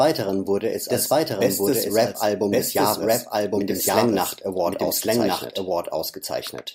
Des Weiteren wurde es als „Bestes Rap Album des Jahres“ mit dem Slangnacht-Award ausgezeichnet.